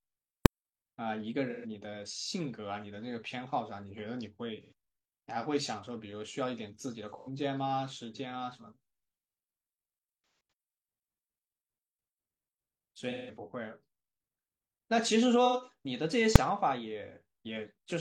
啊、一个人你的性格啊你的那个偏好上，你觉得你会你还会享受，比如需要一点自己的空间吗？时间啊什么的所以不会。那其实说你的这些想法也也就